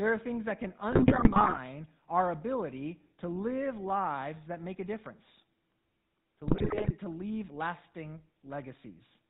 There are things that can undermine our ability to live lives that make a difference, to, live, to leave lasting legacies.